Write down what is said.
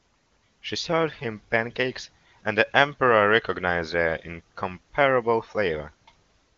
She served him pancakes, and the Emperor recognized their incomparable flavour.